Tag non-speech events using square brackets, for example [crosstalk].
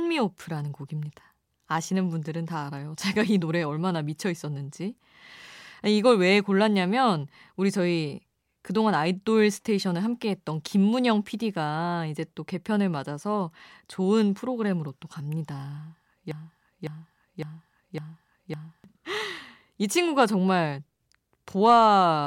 컨미오프라는 곡입니다. 아시는 분들은 다 알아요. [laughs] 제가 이 노래에 얼마나 미쳐 있었는지. 이걸 왜 골랐냐면 우리 저희 그동안 아이돌 스테이션을 함께했던 김문영 PD가 이제 또 개편을 맞아서 좋은 프로그램으로 또 갑니다. [laughs] 이 친구가 정말 보아